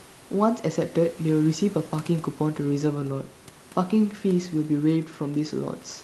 once accepted they'll receive A parking coupon to reserve A lot parking fees will be waived for these lots